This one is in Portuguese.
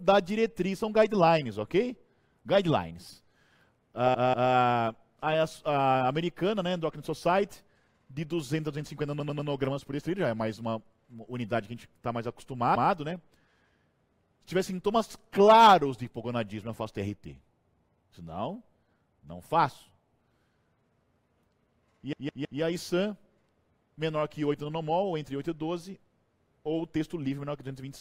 dar diretriz, são guidelines, ok? guidelines. a, a, americana, né, Endocrine Society, de 200 a 250 nanogramas por litro, já é mais uma unidade que a gente está mais acostumado, né? Se tiver sintomas claros de hipogonadismo, eu faço TRT. Senão, não faço. E a ISAM, menor que 8 nanomol, ou entre 8 e 12, ou texto livre menor que 225